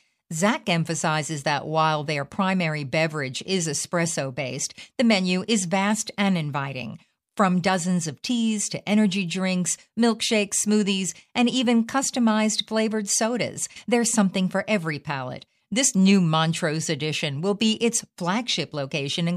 Zach emphasizes that while their primary beverage is espresso based, the menu is vast and inviting. From dozens of teas to energy drinks, milkshakes, smoothies, and even customized flavored sodas, there's something for every palate. This new Montrose addition will be its flagship location in